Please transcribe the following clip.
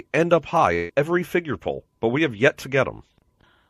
end up high in every figure poll, but we have yet to get them.